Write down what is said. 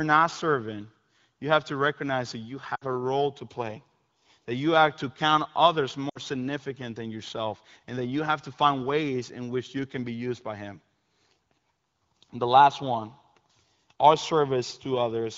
not serving, you have to recognize that you have a role to play, that you have to count others more significant than yourself, and that you have to find ways in which you can be used by Him. And the last one our service to others